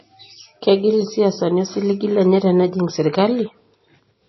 kegil isiasani osilingi lenye tenejik sirkali?